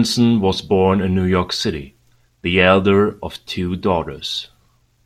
Berenson was born in New York City, the elder of two daughters.